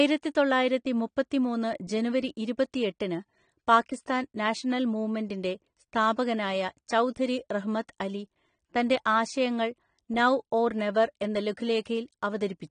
ആയിരത്തിതൊള്ളയിരത്തിമുപ്പത്തിമൂന്ന് ജനുവരി ഇരുപത്തിഎട്ടിന് പാക്കിസ്ഥാൻ നാഷണൽ മൂവ്മെന്റിൻ്റെ സ്ഥാപകനായ ചൗധരി റഹ്മത്ത് അലി തൻ്റെ ആശയങ്ങൾ നൗ ഓർ നെവർ എന്ന ലഘുലേഖയിൽ അവതരിപ്പിച്ചു.